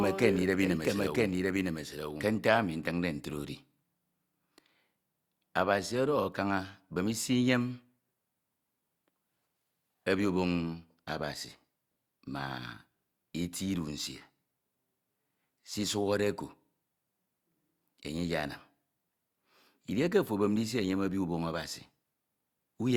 Okuk ikemeke ndichep imemesid owu, ntak emi ntinde ntro edi, Abasi odọkhọ kaña bemisi yen ebi uboñ Abasi ima eti idu nsie, si isuhrọde oko Enye iyenam edieke ofo ebemide is eyem ebi uboñ Abasi